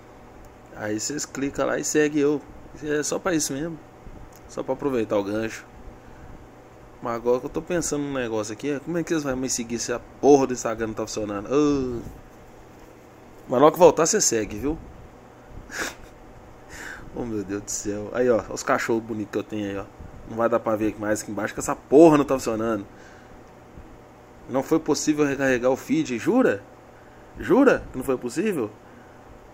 Aí vocês clicam lá e segue eu. É só pra isso mesmo. Só pra aproveitar o gancho. Mas agora que eu tô pensando num negócio aqui, como é que eles vão me seguir se a porra do Instagram não tá funcionando? Oh. Mas logo que voltar, você segue, viu? oh meu Deus do céu. Aí ó, os cachorros bonitos que eu tenho aí, ó. Não vai dar pra ver aqui mais aqui embaixo que essa porra não tá funcionando. Não foi possível recarregar o feed, jura? Jura que não foi possível?